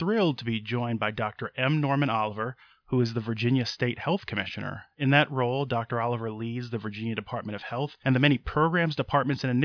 thrilled to be joined by Dr. M. Norman Oliver, who is the Virginia State Health Commissioner. In that role, Dr. Oliver leads the Virginia Department of Health and the many programs, departments, and